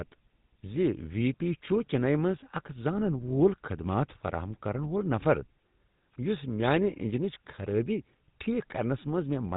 زِ وی۔ پی چُھ چنئیی منٛز اکھ زانن وول خدمات فراہم کرن وول نفر یُس میانِہ انجنٕچ خرٲبی ٹھیک کرنس منٛز مےٚ